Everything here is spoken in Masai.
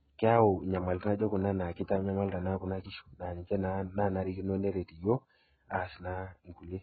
keyau inyamalitin naijo kuna naa keitanyamalita naa kuna kishu na ninche naa kenarikino neret iyook aas naa kulie